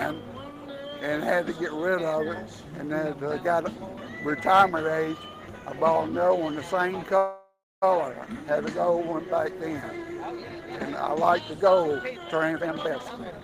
and had to get rid of it. And then uh, got retirement age, I bought another one the same color. Had the gold one back then. And I like the gold Trans Am the best.